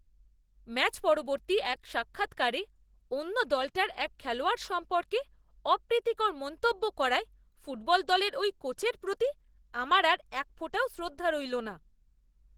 Match পরবর্তী এক সাক্ষাৎকারে অন্য দলটার এক খেলোয়াড় সম্পর্কে অপ্রীতিকর মন্তব্য করায় ফুটবল দলের ওই কোচের প্রতি আমার আর একফোঁটাও শ্রদ্ধা রইল না।